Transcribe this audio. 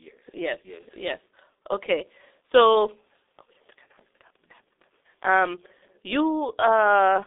years. Yes. Yes. Yes. Okay. So, oh, um, you uh,